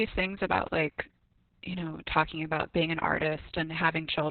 these things about like you know, talking about being an artist and having